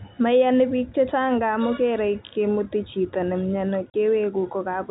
maiyani pik che chang ngamu kere kumuti chito nemyandi ngeweku